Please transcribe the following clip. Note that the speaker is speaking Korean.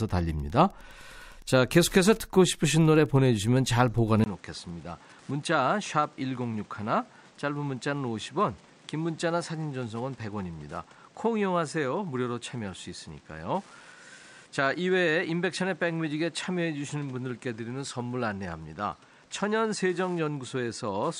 달립니다. 자, 계속해서 듣고 싶으신 노래 보내주시면 잘 보관해 놓겠습니다. 문자 1061, 짧은 문자는 50원, 긴 문자나 사진 전송은 100원입니다. 콩 이용하세요. 무료로 참여할 수 있으니까요. 자, 이외에 인백션의 백뮤직에 참여해 주시는 분들께 드리는 선물 안내합니다. 천연세정연구소에서